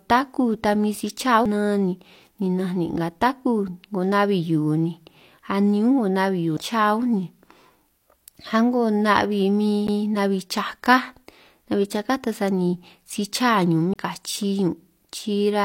taku ta min si cha nan ni ninanj nin' nga taku 'ngo na'bbi hiu ni anin únj na'bbi hiu cha únj ni, a'ngo na'bbi min na'bbi chakáj na'bbi chakáj ta sani si chá ñun kachi ñun', chira